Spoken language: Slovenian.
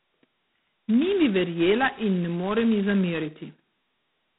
Ni mi verjela in ne morem ji zameriti.